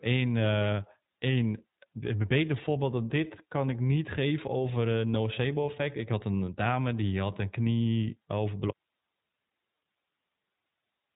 één, eh, één een beter voorbeeld dan dit kan ik niet geven over het nocebo effect. Ik had een dame die had een knieoverbelasting